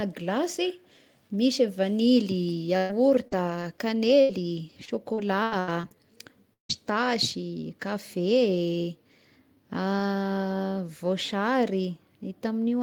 gilasy misy a vanily, yaorta, kanely, chocolat, pistasy, kafe eh, voasary hita amign'io